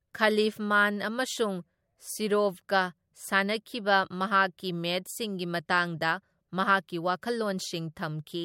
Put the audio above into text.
Khalifman ꯑꯃꯁꯨꯡ ꯁꯤꯔꯣꯚꯀ ꯁꯥꯅꯈꯤꯕ ꯃꯍꯥꯛꯀꯤ ꯃꯦꯆꯁꯤꯡꯒꯤ ꯃꯇꯥꯡꯗ ꯃꯍꯥꯛꯀꯤ ꯋꯥꯈꯜꯂꯣꯟꯁꯤꯡ ꯊꯝꯈꯤ꯫